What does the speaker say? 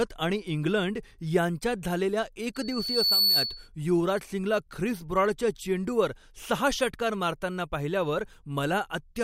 आणि इंग्लंड यांच्यात झालेल्या एकदिवसीय सामन्यात युवराज सिंगला ख्रिस ब्रॉडच्या चेंडूवर सहा षटकार मारताना पाहिल्यावर मला